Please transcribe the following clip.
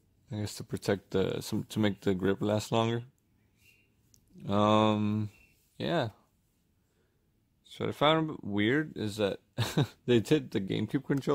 I guess to protect the some to make the grip last longer. Um, yeah. So what I found weird is that they did the GameCube controllers